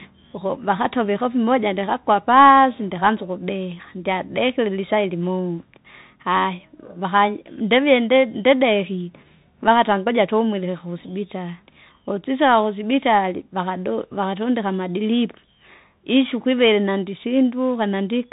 uku vakatove kafumoja ndikakwapaasi ndikaanza ukudeha, ndyadikire ilisaa ilimoja. Haya, vaka ndevie nde- nde- ndedekile, vakata ngoja tumwilike kusibitari, utsisawa kusibitari vakado vakatundika amadilipu. Isiku ivili nandisinduka